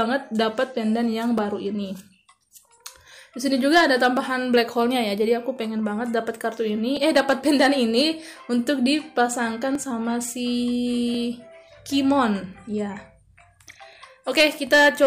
banget dapat pendan yang baru ini. Di sini juga ada tambahan black hole-nya ya. Jadi aku pengen banget dapat kartu ini, eh dapat pendan ini untuk dipasangkan sama si Kimon, ya. Oke, kita